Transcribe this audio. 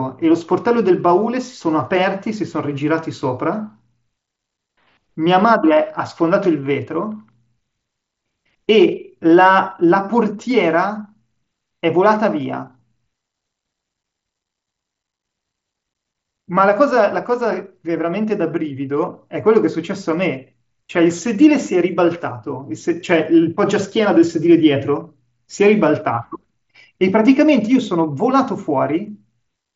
e lo sportello del baule si sono aperti, si sono rigirati sopra Mia madre ha sfondato il vetro e la, la portiera è volata via. Ma la cosa, la cosa che è veramente da brivido è quello che è successo a me. Cioè il sedile si è ribaltato, il se- cioè il poggiaschiena del sedile dietro si è ribaltato e praticamente io sono volato fuori